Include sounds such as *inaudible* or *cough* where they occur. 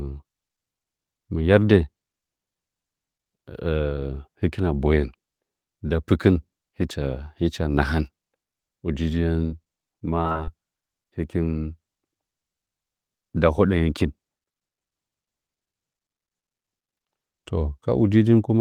mɨ yeddə *hesitation* hɨkina boyen nda pɨkɨn hɨcha nahan ujin maa hɨn nda hodəngəkin toh ko ujiujin kuma